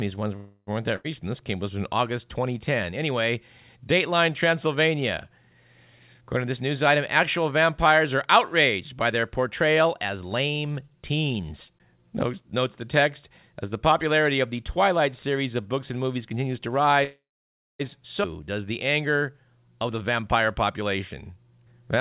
these ones weren't that recent. This came was in August 2010. Anyway, Dateline Transylvania. According to this news item, actual vampires are outraged by their portrayal as lame teens. Notes, notes the text As the popularity of the Twilight series of books and movies continues to rise, so too does the anger of the vampire population.